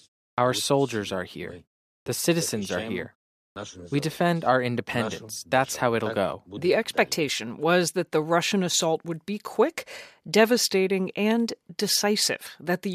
Our soldiers are here. The citizens are here. We defend our independence. That's how it'll go. The expectation was that the Russian assault would be quick, devastating, and decisive, that the